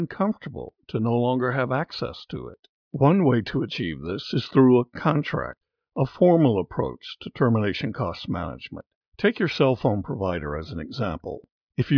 uncomfortable to no longer have access to it. One way to achieve this is through a contract, a formal approach to termination cost management. Take your cell phone provider as an example. If